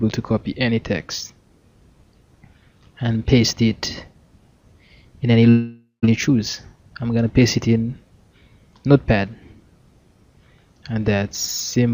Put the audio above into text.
able to copy any text and paste it in any you choose I'm gonna paste it in notepad and that's